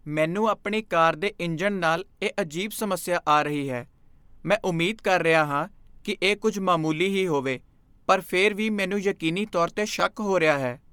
ਮੈਨੂੰ ਆਪਣੀ ਕਾਰ ਦੇ ਇੰਜਣ ਨਾਲ ਇਹ ਅਜੀਬ ਸਮੱਸਿਆ ਆ ਰਹੀ ਹੈ। ਮੈਂ ਉਮੀਦ ਕਰ ਰਿਹਾ ਹਾਂ ਕਿ ਇਹ ਕੁੱਝ ਮਾਮੂਲੀ ਹੀ ਹੋਵੇ, ਪਰ ਫਿਰ ਵੀ ਮੈਨੂੰ ਯਕੀਨੀ ਤੌਰ 'ਤੇ ਸ਼ੱਕ ਹੋ ਰਿਹਾ ਹੈ।